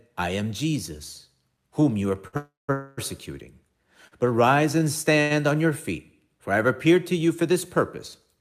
I am Jesus, whom you are persecuting. But rise and stand on your feet, for I have appeared to you for this purpose